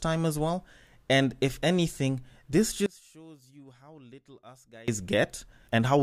time as well. And if anything, this just shows you how little us guys get and how